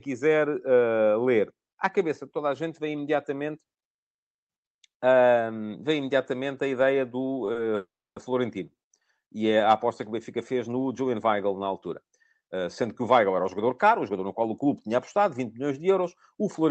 quiser ler. À cabeça de toda a gente vem imediatamente um, veio imediatamente a ideia do uh, Florentino. E é a aposta que o Benfica fez no Julian Weigl na altura. Uh, sendo que o Weigl era o jogador caro, o jogador no qual o clube tinha apostado, 20 milhões de euros. O